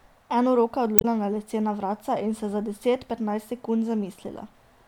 Eno roko je odložila na lesena vratca in se za deset, petnajst sekund zamislila.